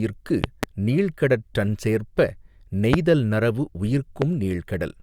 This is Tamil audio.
நீள்கடற்றண்சேர்ப்ப நெய்தல் நறவு உயிர்க்கும் நீள் கடல்